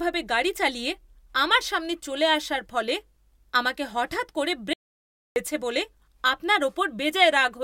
গাড়ি চালিয়ে, আমার সামনে চলে আসার ফলে, আমাকে হঠাৎ করে ব্রেক হয়েছে বলে আপনার উপর বেজায় রাগ